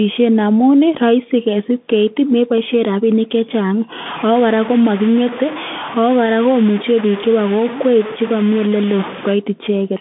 amun ii: roisi kesib keit ii, me boishe rabishek che chang, ago kora ko moking'ete, ago kora komuche bik chebo kokwet che komi ole loo koit icheget.